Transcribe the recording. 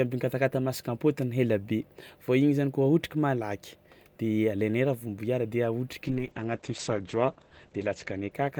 iambiny katakata masaka am-pôtony hela be fao igny zany kôa ahotriky malaky de alainay ravin'ny bohiara de ahotrikinay agnatin'ny sadroà de alatsakanay aka